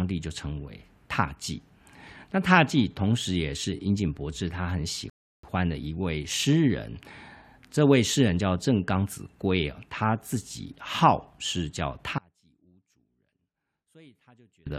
地就称为“踏祭”。那踏迹，同时也是樱井博志他很喜欢的一位诗人。这位诗人叫正刚子规啊，他自己号是叫踏迹屋主人，所以他就觉得，